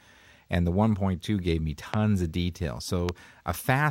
And the 1.2 gave me tons of detail. So, a fast